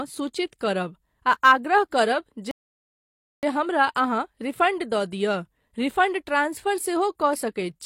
सूचित करब, आ आग्रह करब जे हमरा अहाँ रिफण्ड दऽ दिय। रिफण्ड ट्रान्सफर सेहो कऽ सकैत